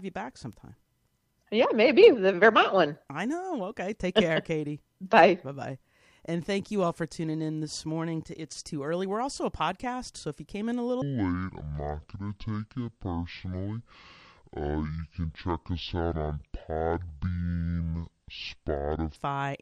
you back sometime. Yeah, maybe the Vermont one. I know. Okay, take care, Katie. bye. Bye bye. And thank you all for tuning in this morning to It's Too Early. We're also a podcast, so if you came in a little late, I'm not going to take it personally. Uh, you can check us out on Podbean, Spotify,